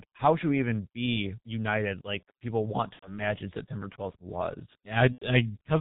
How should we even be united like people want imagine September 12th was? I, because